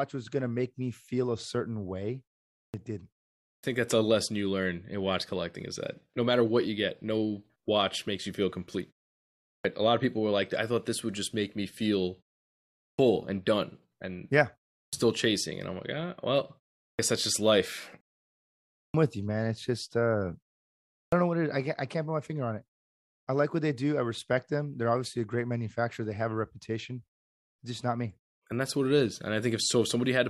was going to make me feel a certain way it didn't. think that's a lesson you learn in watch collecting is that no matter what you get, no watch makes you feel complete. Right? A lot of people were like, I thought this would just make me feel full and done. And yeah, still chasing. And I'm like, ah, well, guess that's just life. with you, man. It's just uh don't know what I can't put my finger on it. I like what they do. I respect them. They're obviously a great manufacturer. They have a reputation. just not me. And that's what it is. And I think if so if somebody had to